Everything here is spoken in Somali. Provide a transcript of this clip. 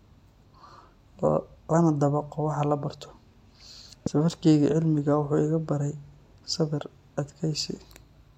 lana dabaqo waxa la barto. Safarkayga cilmiga ah wuxuu igu baray sabir, adkaysi